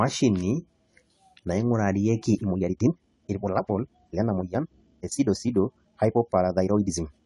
emashini naingurarieki imoyiaritin irbulabol lena moyian e Pseudopseudohypoparathyroidism.